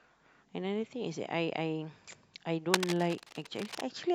another thing is that I I I don't like actually actually